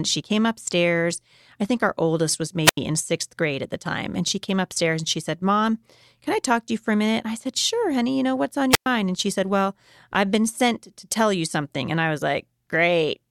she came upstairs. I think our oldest was maybe in sixth grade at the time, and she came upstairs and she said, "Mom, can I talk to you for a minute?" I said, "Sure, honey. You know what's on mind?" And she said, "Well, I've been sent to tell you something," and I was like great.